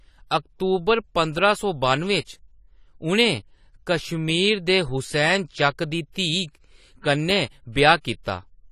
अक्तूबर पंदरां सौ बानुएं च, उʼनें कश्मीर दे हुसैन चक दी धीऽ कन्नै ब्याह्‌‌ कीता।